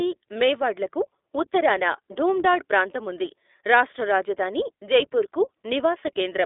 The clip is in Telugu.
మేవాడ్ లకు ఉత్తరాన ఢూంఢాడ్ ప్రాంతం ఉంది, రాష్ట్ర రాజధాని జైపూర్కు నివాస కేంద్రం.